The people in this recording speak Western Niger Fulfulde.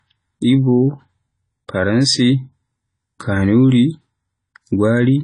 Igbo, Faranse, kanuri, gwari,